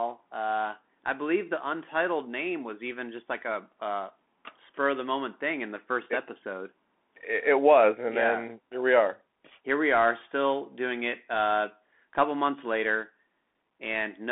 all. Uh, I believe the untitled name was even just like a, a spur of the moment thing in the first episode. It, it was, and yeah. then here we are here we are, still doing it uh, a couple months later, and no